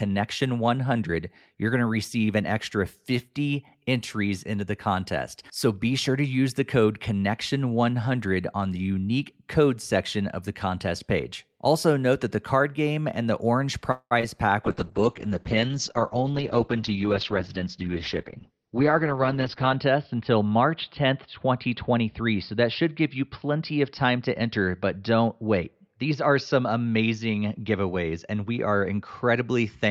connection100, you're going to receive an extra 50 entries into the contest. So be sure to use the code connection100 on the unique code section of the contest page. Also, note that the card game and the orange prize pack with the book and the pins are only open to U.S. residents due to shipping. We are going to run this contest until March 10th, 2023. So that should give you plenty of time to enter, but don't wait. These are some amazing giveaways, and we are incredibly